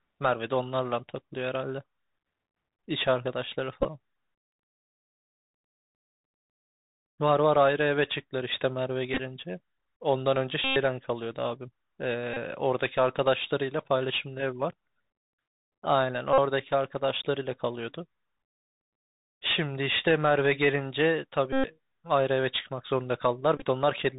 Merve de onlarla takılıyor herhalde. iş arkadaşları falan. Var var ayrı eve çıktılar işte Merve gelince. Ondan önce şeyden kalıyordu abim. Ee, oradaki arkadaşlarıyla paylaşımlı ev var. Aynen oradaki arkadaşlarıyla kalıyordu. Şimdi işte Merve gelince tabii ayrı eve çıkmak zorunda kaldılar. Bir de onlar kedileri